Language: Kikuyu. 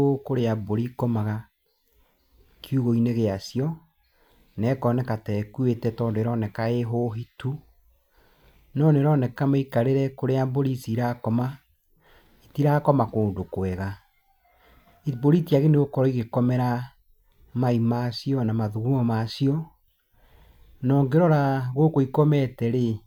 kũrĩa mbũri ikomaga kiugũ-inĩ gĩacio, na ikoneka ta ĩkuĩte tondũ ĩroneka ĩhũhitu, no ĩroneka mĩikarĩre kũrĩa mburi ici irakoma itarakoma kũndũ kwega, mbũri itiagĩrĩirwo nĩ gũkomera mai macio na mathugumo macio, na ũngĩrora gũkũ ĩkomete rĩ